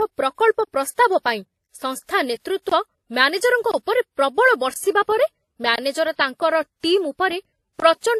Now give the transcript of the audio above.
ପ୍ରକଳ୍ପ ପ୍ରସ୍ତାବ ପାଇଁ ସଂସ୍ଥା ନେତୃତ୍ୱ ମ୍ୟାନେଜରଙ୍କ ଉପରେ ପ୍ରବଳ ବର୍ଷିବା ପରେ ମ୍ୟାନେଜର ତାଙ୍କର ଟିମ୍ ଉପରେ ପ୍ରଚଣ୍ଡ